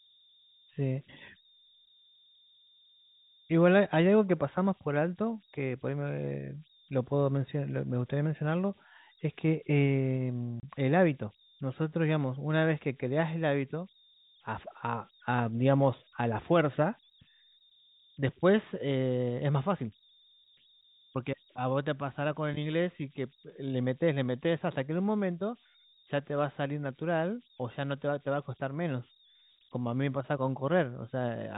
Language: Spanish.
Sí, Igual hay, hay algo que pasamos por alto, que por ahí me, lo puedo mencionar, lo- me gustaría mencionarlo, es que eh, el hábito, nosotros digamos, una vez que creas el hábito, a, a- a, digamos, a la fuerza, después eh, es más fácil, porque a vos te pasará con el inglés y que le metes, le metes hasta que en un momento ya te va a salir natural o ya no te va, te va a costar menos como a mí me pasa con correr, o sea,